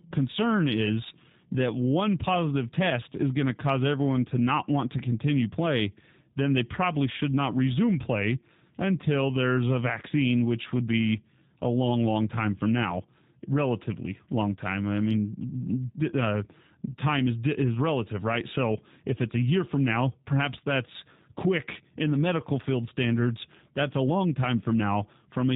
concern is that one positive test is going to cause everyone to not want to continue play, then they probably should not resume play until there's a vaccine, which would be a long, long time from now. Relatively long time. I mean, uh, time is is relative, right? So if it's a year from now, perhaps that's quick in the medical field standards. That's a long time from now, from a